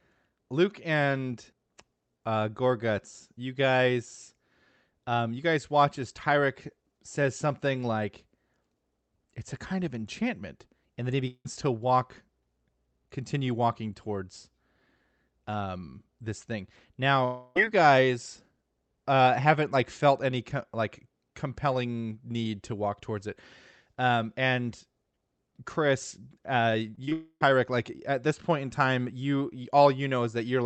Luke and uh, Goreguts, you guys, um, you guys watch as Tyrek says something like, "It's a kind of enchantment," and then he begins to walk, continue walking towards, um, this thing. Now you guys, uh, haven't like felt any co- like compelling need to walk towards it, um, and Chris, uh, you Tyrek, like at this point in time, you all you know is that you're